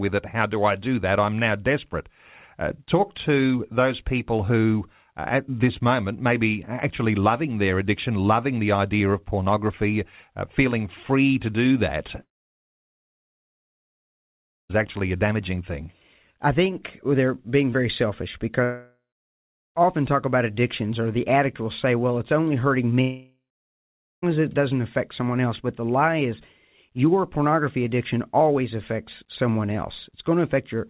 with it. How do I do that? I'm now desperate. Uh, talk to those people who, uh, at this moment, may be actually loving their addiction, loving the idea of pornography, uh, feeling free to do that, actually a damaging thing. I think they're being very selfish because often talk about addictions or the addict will say, well, it's only hurting as it doesn't affect someone else. But the lie is your pornography addiction always affects someone else. It's going to affect your